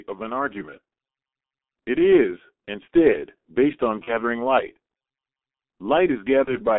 of an argument. It is, instead, based on gathering light. Light is gathered by